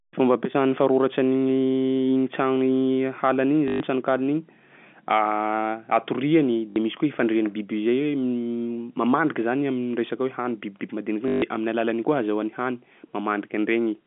Fomba ampiasan'ny faroratsy an'igny igny tragnon'ny halan'igny tranonkalan'igny: atoriany; de misy koa ifandrihany biby zay hoe, mamandriky zany am'resaka hoe hany bibibiby madiniky de amin'ny alalan'igny koa azahoany hany, mamandriky an'iregny.